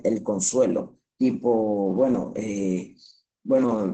el consuelo, tipo, bueno, eh, bueno,